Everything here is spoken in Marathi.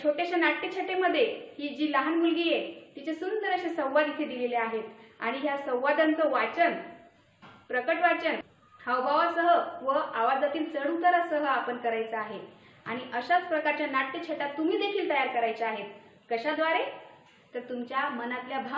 छोट्याशा नाट्यछटेमध्ये ही जी लहान मुलगी आहे तिचे सुंदर असे संवाद इथे दिलेले आहेत आणि ह्या संवादांचं वाचन प्रकट वाचन हावभावासह व आवाजातील चढउतारासह आपण करायचं आहे आणि अशाच प्रकारच्या नाट्यछटा तुम्ही देखील तयार करायच्या आहेत कशाद्वारे तर तुमच्या मनातल्या